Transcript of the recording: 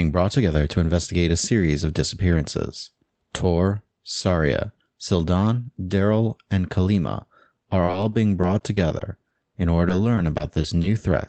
being brought together to investigate a series of disappearances. Tor, Saria, Sildan, Daryl, and Kalima are all being brought together in order to learn about this new threat